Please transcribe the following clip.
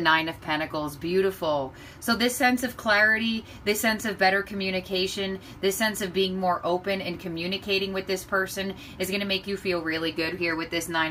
Nine of Pentacles. Beautiful. So, this sense of clarity, this sense of better communication, this sense of being more open and communicating with this person is going to make you feel really good here with this Nine